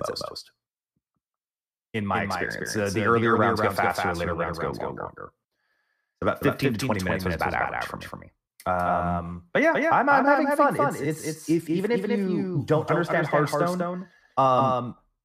at most, in my experience. Uh, the earlier rounds go faster, later rounds go longer. About 15 to 20 minutes was about average for me. Um, but yeah, I'm I'm having fun. It's it's if even if you don't understand Hearthstone, um,